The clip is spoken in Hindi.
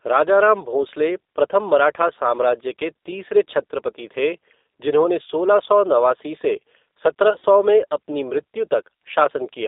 राजाराम भोंसले प्रथम मराठा साम्राज्य के तीसरे छत्रपति थे, जिन्होंने सोलह सौ नवासी से सत्रह सौ में अपनी मृत्यु तक शासन किया।